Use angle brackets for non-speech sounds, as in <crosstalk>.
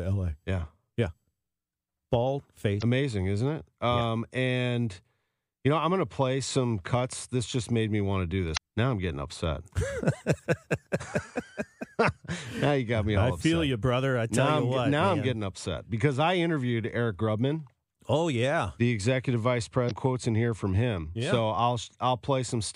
to LA. Yeah. Yeah. Bald faced Amazing, isn't it? Um, yeah. And, you know, I'm going to play some cuts. This just made me want to do this Now I'm getting upset. <laughs> <laughs> now you got me all I upset. feel you, brother. I tell now you I'm, what. Now man. I'm getting upset because I interviewed Eric Grubman. Oh yeah, the executive vice president, quotes in here from him. Yeah. So I'll I'll play some